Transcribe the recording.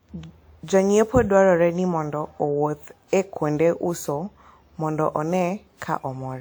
Janyiepo dwarore ni mondo owuoth e kuonde uso mondo one ka omore